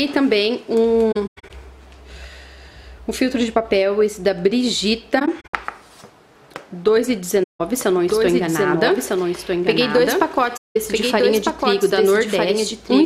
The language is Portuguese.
também um, um filtro de papel, esse da Brigita, 2,19, se eu não estou enganada. Peguei dois pacotes desse de farinha de trigo da Nordeste,